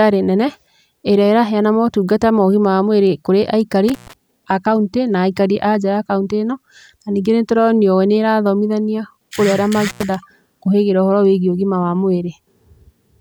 nene, ĩrĩa ĩraheyana motungata ma ũgima wa mwĩrĩ kũrĩ aikari a kauntĩ na aikari a nja wa kauntĩ ĩno. Na ningĩ nĩ tũronio nĩ ĩrathomithania kũrĩ arĩa ma ngĩenda kũhĩgĩra ũhoro wĩgiĩ ũgima wa mwĩrĩ.